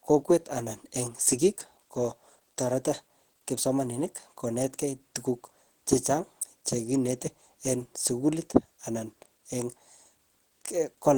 kokwet anan eng sikik ko toreti kipsomaninik konetkei tukuk chechang chekineti en sukulit anan en